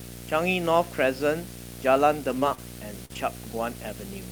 Changi North Crescent Jalan Demak and Chiap Guan Avenue